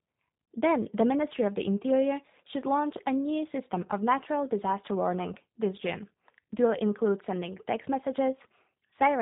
Then, the Ministry of the Interior should launch a new system of natural disaster warning this June. It will include sending text messages, sirens,